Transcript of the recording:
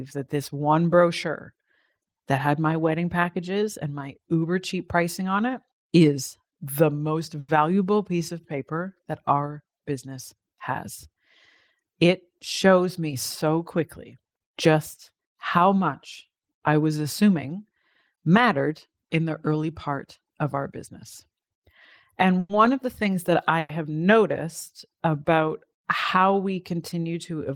that this one brochure that had my wedding packages and my uber cheap pricing on it is the most valuable piece of paper that our business has. It shows me so quickly just how much I was assuming mattered in the early part of our business. And one of the things that I have noticed about how we continue to